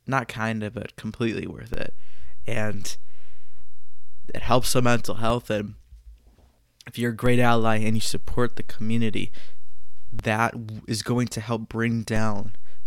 Not kind of, but completely worth it. And it helps the mental health. And if you're a great ally and you support the community, that is going to help bring down